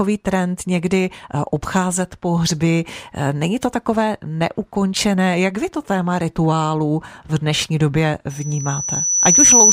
trend někdy eh, obcházet pohřby. Eh, není to takové neukončené? Jak vy to téma rituálů v dnešní době vnímáte? Ať už